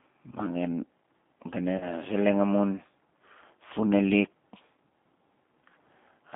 magan ga na zeleng amun funalk ma